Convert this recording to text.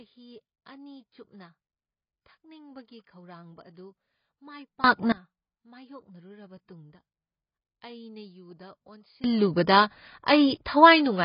ꯆꯍꯤ ꯑꯅꯤ ꯆꯨꯞꯅ ꯊꯛꯅꯤꯡꯕꯒꯤ ꯈꯧꯔꯥꯡꯕ ꯑꯗꯨ ꯃꯥꯏ ꯄꯥꯛꯅ ꯃꯥꯢꯌꯣꯛꯅꯔꯨꯔꯕ ꯇꯨꯡꯗ ꯑꯩꯅ ꯌꯨꯗ ꯑꯣꯟꯁꯤꯜꯂꯨꯕꯗ ꯑꯩ ꯊꯋꯥꯏ